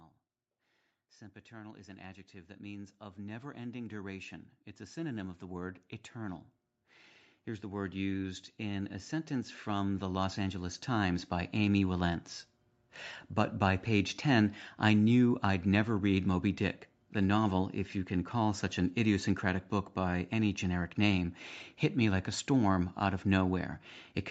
L. Sempiternal is an adjective that means of never ending duration. It's a synonym of the word eternal. Here's the word used in a sentence from the Los Angeles Times by Amy Wilentz. But by page 10, I knew I'd never read Moby Dick. The novel, if you can call such an idiosyncratic book by any generic name, hit me like a storm out of nowhere. It